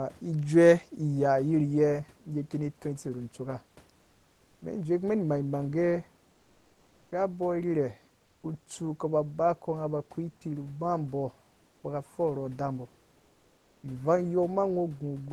jue ya jirye gee kini tõõ tser ru tsuuka men dzowukumen maimang gee a koi abɔ rhere utsuu kpo ba bakɔ nghaba koi ikpii ru bã bo bɔɔ ka for rhɔɔ dabo ivang yɔɔ ma ngho gũ gu